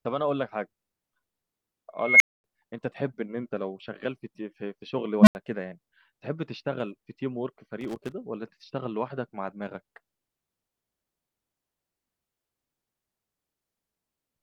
طب انا اقول لك حاجه اقول انت تحب ان انت لو شغال في تي- في, في شغل ولا كده يعني تحب تشتغل في تيم وورك فريق وكده ولا انت تشتغل لوحدك مع دماغك